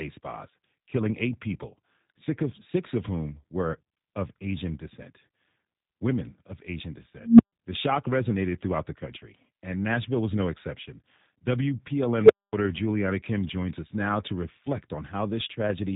spas, killing eight people, six of, six of whom were of Asian descent, women of Asian descent. The shock resonated throughout the country and Nashville was no exception. WPLN reporter Juliana Kim joins us now to reflect on how this tragedy